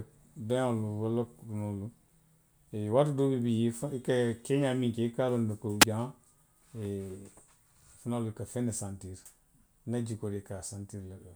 beeyaŋolu walla kunoolu, waati doo bi je i ifaŋo ke, i ka keeňaa miŋ ke, a ka a loŋ ne ko jaŋ i fanaŋ ka feŋ ne santiri i ka a santiri le doroŋ